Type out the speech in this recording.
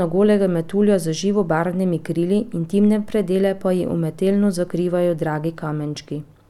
na golega metulja z živobarvnimi krili, intimne predele pa ji umetelno zakrivajo dragi kamenčki.